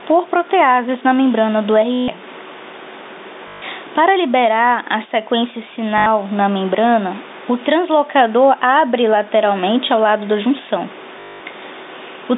por proteases na membrana do RE. Para liberar a sequência sinal na membrana, o translocador abre lateralmente ao lado da junção. O